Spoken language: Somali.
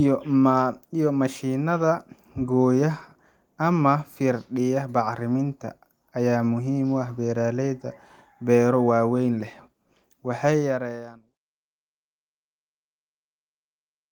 iyo mashiinnada gooya ama firdhiya bacriminta ayaa muhiim u ah beeraleyda beero waaweyn leh. Waxay yareeyaan waqtiga iyo shaqada, wax